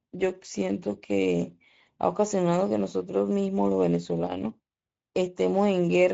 yo siento que ha ocasionado que nosotros mismos, los venezolanos, estemos en guerra